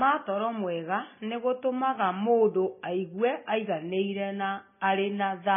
toro mwega nĩ gũtũmaga mũndũ aigue aiganĩire na arĩ na